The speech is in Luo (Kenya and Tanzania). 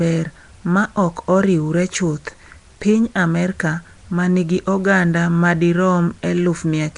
maber, ma ok oriwre chuth"" piny Amerka, ma nigi oganda madirom